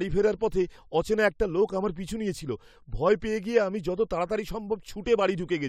ফেরার পথে অচেনা একটা লোক আমার পিছু নিয়েছিল। ভয় পেয়ে গিয়ে আমি যত তাড়াতাড়ি সম্ভব ছুটে বাড়ি ঢুকে